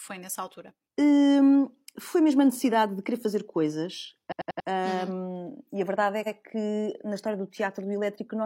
foi nessa altura? Hum, foi mesmo a necessidade de querer fazer coisas uhum. Hum, e a verdade é que na história do teatro do elétrico nós